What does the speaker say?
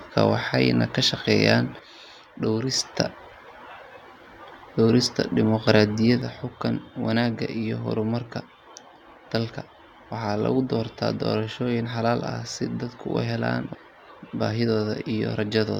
waxayna ka shaqeeyaan dhowrista dimoqraadiyadda, xukun wanaagga iyo horumarinta dalka. Waxaa lagu doortaa doorashooyin xalaal ah si dadku u helaan baahidooda iyo rajadooda.